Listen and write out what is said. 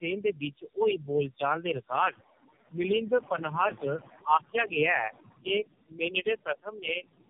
दे बिच्च होई बोलचाल दे रिकार्ड, मिलिंद पन्हा च आखेआ गेआ ऐ जे मेनेंडर प्रथम ने